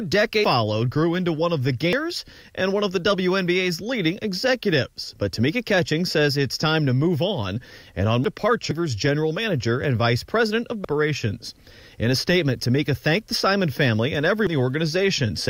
decades followed grew into one of the game's players and one of the WNBA's leading executives. But Tamika Catchings says it's time to move on and on departure Fever's general manager and vice president of operations. In a statement, Tamika thanked the Simon family and everyone the organization,